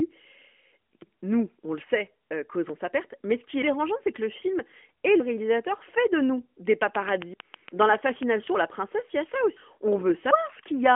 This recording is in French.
qui, nous, on le sait, euh, causeront sa perte. Mais ce qui est dérangeant, c'est que le film et le réalisateur fait de nous des paparazzi. Dans la fascination la princesse, il y a ça aussi. On veut savoir ce qu'il y